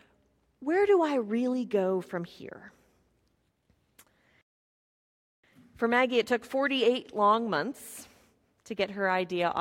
where do I really go from here? For Maggie, it took 48 long months to get her idea off